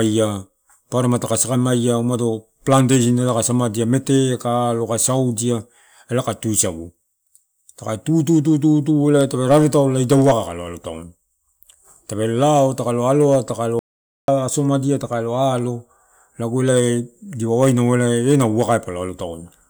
samaia, paparema taka samaia umado planteisen elai kae samadia mete kai alo, kae saodia, elai kae tusagu. Taka tuta tutu elai tepe rare taolo idai kae kalo alo taona. Tepe lao taka lo aloa, taka lo uaka asomadia takalo alo lago elai dipa wainau ena uako palo alo taona.